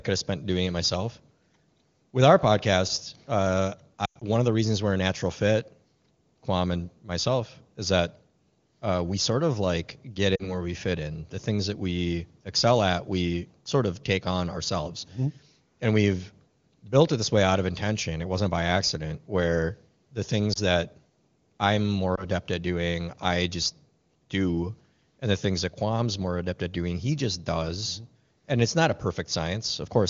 could have spent doing it myself. With our podcast, uh, I, one of the reasons we're a natural fit, Quam and myself, is that uh, we sort of like get where we fit in. The things that we excel at, we sort of take on ourselves. Mm-hmm. And we've built it this way out of intention. It wasn't by accident, where the things that I'm more adept at doing, I just do. And the things that Quam's more adept at doing, he just does. Mm-hmm. And it's not a perfect science. Of course,